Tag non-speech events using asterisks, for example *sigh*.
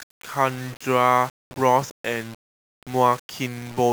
*unintelligible* Chandra Bose and *unintelligible* Keng Boon